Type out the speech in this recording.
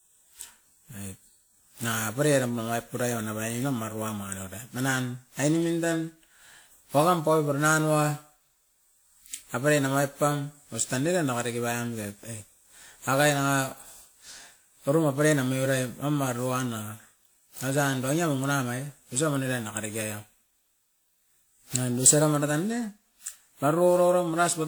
na parai eram avat puraio nabai nam maruwa mariore, manan ainemin dan waram paup pura narua aveu na aveu pan ostan nika nanga dake pan roit e. Akain nanga puruma puroi na meuroi amaruana ostan paniau imuna nai osa mani no dake dake ap. Nain doseram mate kain e, paruo rorom ras bate